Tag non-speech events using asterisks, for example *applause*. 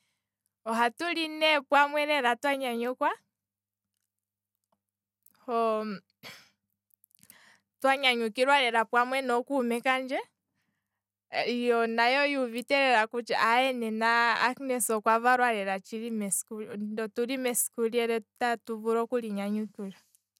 ohatuli lela pamwe twa nyanyukwa, *hesitation* *noise* twa nyanyukilwa lela pamwe nookuume kandje nayo yuuvite lela kutya aye nena agnes okwa valwa lela tshili mesiku, otuli mesiku le tatu vulu okuli nyanyukilwa.